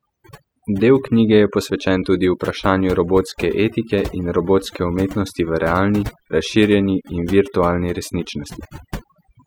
Del knjige je posvečen tudi vprašanju robotske etike in robotske umetnosti v realni, razširjeni in virtualni resničnosti.